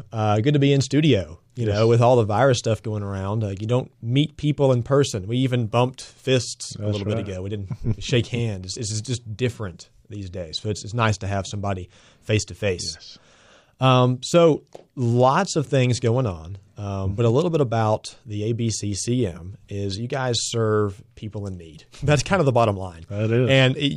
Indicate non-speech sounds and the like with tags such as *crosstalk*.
Uh, good to be in studio. You yes. know, with all the virus stuff going around, uh, you don't meet people in person. We even bumped fists That's a little right. bit ago. We didn't *laughs* shake hands. It's, it's, just different these days. So it's, it's nice to have somebody face to face. Um, so lots of things going on. Um, but a little bit about the ABCCM is you guys serve people in need. *laughs* That's kind of the bottom line. That is. And it,